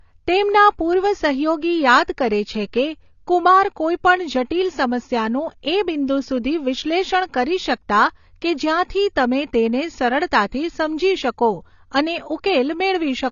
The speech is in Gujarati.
તેમના પૂર્વ સહયોગી યાદ કરે છે કે, કુમાર કોઈ પણ જટિલ સમસ્યાનું એ બિંદુ સુધી વિશ્લેષણ કરી શકતા કે જ્યાંથી તમે તેને સરળતાથી સમજી શકો અને ઉકેલ મેળવી